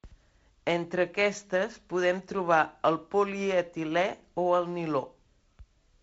Entre aquestes podem trobar el polietilè o el niló.